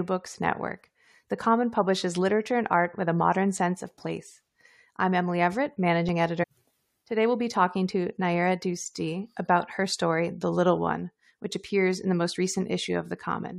Books Network. The Common publishes literature and art with a modern sense of place. I'm Emily Everett, managing editor Today, we'll be talking to Nayereh Doosti about her story, The Little One, which appears in the most recent issue of The Common.